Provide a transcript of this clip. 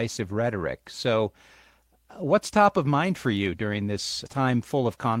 divisive rhetoric. So, uh, what's top of mind for you during this time full of